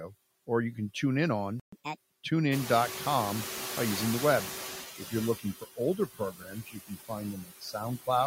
or you can tune in on at tunein.com by using the web. If you're looking for older programs, you can find them at